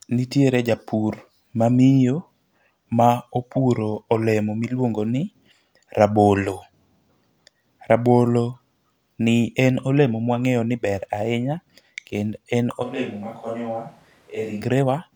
nitiere japur mamiyo ma opuro olemo miluongo ni rabolo. Rabolo ni en olemo mwang'eyo ni ber ahinya kendo en olemo makonyowa e ringrewa